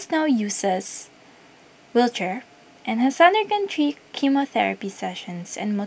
is now uses wheelchair and has undergone three chemotherapy sessions and